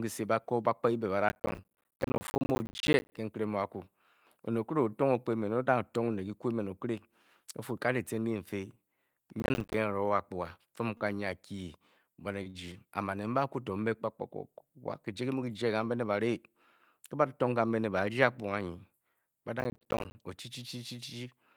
kyisi, ba-bo dakpa ebe bn- atong ke ne efe o-mu eje ke nkene mu aku. Onet oto otong okpa emeno-da ng etong onet kyike emen okiri o-fu nyin nke n-ree akpuga a dyisi nfi fim kanyi a-kye bwaneji banet mbe aku mbe kpa kpe kyija kyi-mu kyi-je kambe ne bari A ba-tong kambe barye akpuga anyi ba-da ng etong aouhichi amet